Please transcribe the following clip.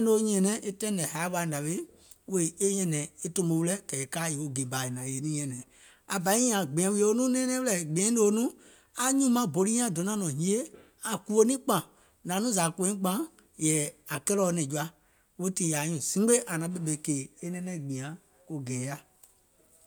nòo nyɛ̀ɛ̀nɛŋ e taìŋ nɛ haì wa nȧwèè wèè e nyɛ̀nɛ̀ŋ e tòmo wilɛ̀ kɛ̀ è ka yòo gè bȧ è hnȧŋ è niŋ nyɛ̀nɛ̀ŋ, aŋ bȧ nyȧȧŋ gbìȧŋ wìo nɛɛnɛŋ wilɛ̀, è gbìɛìŋ nòo nɔŋ anyùùŋ maŋ bòli nyȧŋ donȧŋ nɔ̀ɔ̀ŋ hinie ȧŋ kùwò niìŋ kpȧŋ, nȧȧŋ nɔŋ zȧ ȧŋ kùwò niìŋ kpȧŋ, yɛ̀ì nɔŋ ȧŋ kɛlɛ̀o nɛ̀ŋ jɔa, weètii yɛ̀ì anyuùŋ zimgbe àŋ naŋ ɓèmè kèè e nɛɛnɛŋ gbìȧŋ ko gɛ̀ìŋ yaà.